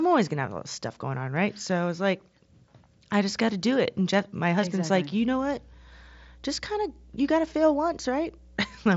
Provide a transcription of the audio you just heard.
I'm always going to have all this stuff going on, right? So I was like, I just got to do it. And Jeff, my husband's exactly. like, you know what? Just kind of, you got to fail once, right? I